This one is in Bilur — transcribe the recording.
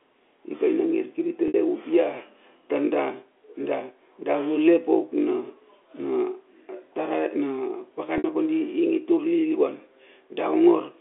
Ikana ngir kiri tale up ia tar da, da davole pauk na, na tarae napakana kondi ing i tur lilivan, da ongor,